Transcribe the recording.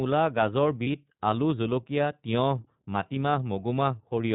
মূলা, গাজৰ, বিট, আলু, জলকীয়া, তিয়ঁহ, মাটিমাহ, মগুমাহ, সৰিয়হ